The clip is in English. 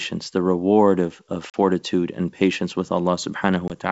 patience, the reward of, of fortitude and patience with Allah subhanahu wa ta'ala.